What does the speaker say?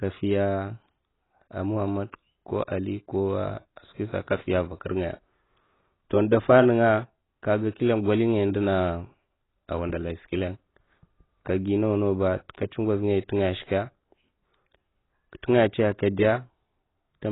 sai kafi muhammaduko ali ko skwi sa aka fiya ava a kir ngaya, to nda n'fa nènga kaga wudaynga n; dèna a wandalahii klèng, kagi nawa nawa, kachè ngoz ba tinga ashika tachi man mana a tinka kadè, kamba